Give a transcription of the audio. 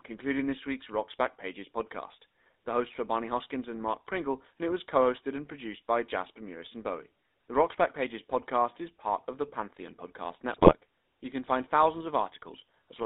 concluding this week's Rock's Backpages podcast. The hosts were Barney Hoskyns and Mark Pringle, and it was co hosted and produced by Jasper Murison-Bowie. The Rock's Backpages podcast is part of the Pantheon Podcast Network. You can find thousands of articles, as well